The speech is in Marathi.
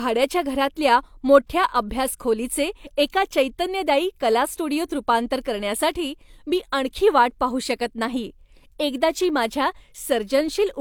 भाड्याच्या घरातल्या मोठ्या अभ्यास खोलीचे एका चैतन्यदायी कला स्टुडिओत रूपांतर करण्यासाठी मी आणखी वाट पाहू शकत नाही. एकदाची माझ्या सर्जनशील